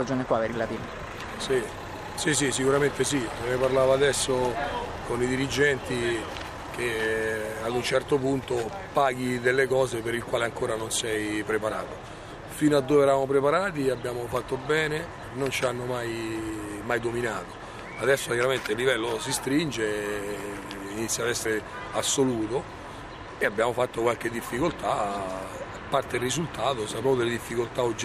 stagione qua per il Latino sì, sì, sì sicuramente sì ne parlavo adesso con i dirigenti che ad un certo punto paghi delle cose per le quali ancora non sei preparato fino a dove eravamo preparati abbiamo fatto bene non ci hanno mai, mai dominato. Adesso chiaramente il livello si stringe, inizia ad essere assoluto e abbiamo fatto qualche difficoltà, a parte il risultato, saprò delle difficoltà